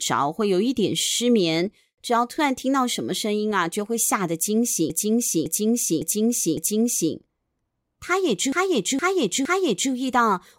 着，会有一点失眠。只要突然听到什么声音啊，就会吓得惊醒。他也注意到